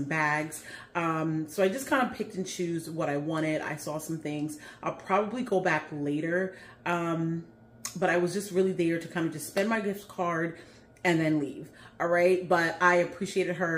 bags. Um, so I just kind of picked and choose what I wanted. I saw some things. I'll probably go back later. Um, but I was just really there to kind of just spend my gift card and then leave all right but i appreciated her